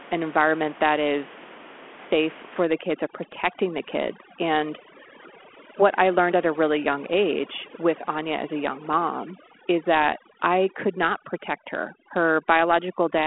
an environment that is safe for the kids or protecting the kids. And what I learned at a really young age with Anya as a young mom is that I could not protect her. Her biological